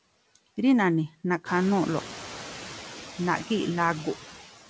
rí na̱ni̱, naꞌkhanúu̱ꞌloꞌ na̱ꞌgíi̱ꞌla agu̱ꞌ,